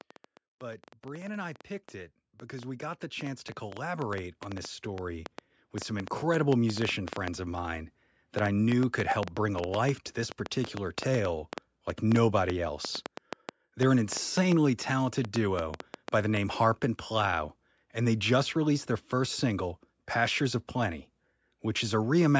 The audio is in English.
But Brienne and I picked it because we got the chance to collaborate on this story with some incredible musician friends of mine that I knew could help bring a life to this particular tale like nobody else. They're an insanely talented duo by the name Harp and Plow, and they just released their first single, Pastures of Plenty, which is a reimagined